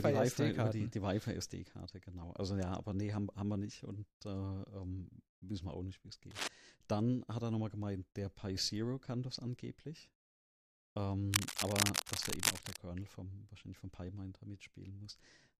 SD-Karte. Die, die Wi-Fi SD-Karte, genau. Also ja, aber nee, haben, haben wir nicht und äh, ähm, wissen wir auch nicht, wie es geht. Dann hat er nochmal gemeint, der Pi Zero kann das angeblich. Ähm, aber dass da eben auch der Kernel vom, wahrscheinlich vom PyMinder mitspielen muss.